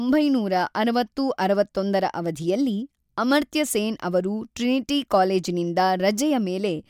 ಒಂಬೈನೂರ ಅರವತ್ತು-ಅರವತ್ತೊಂದರ ಅವಧಿಯಲ್ಲಿ, ಅಮರ್ತ್ಯ ಸೇನ್ ಅವರು ಟ್ರಿನಿಟಿ ಕಾಲೇಜಿನಿಂದ ರಜೆಯ ಮೇಲೆ